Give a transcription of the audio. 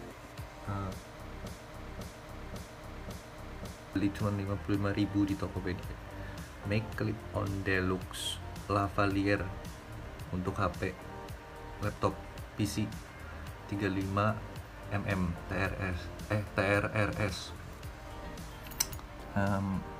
eh, beli cuma 55000 di Tokopedia make clip on deluxe lavalier untuk HP laptop PC 35 MM TRS eh TRRS um,